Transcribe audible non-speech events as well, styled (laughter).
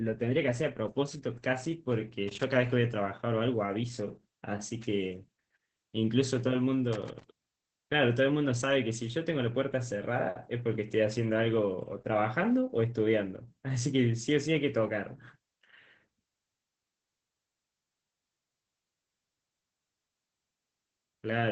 lo tendría que hacer a propósito casi porque yo cada vez que voy a trabajar o algo aviso. Así que incluso todo el mundo Claro, todo el mundo sabe que si yo tengo la puerta cerrada es porque estoy haciendo algo o trabajando o estudiando. (laughs) Así que sí o sí hay que tocar. Claro.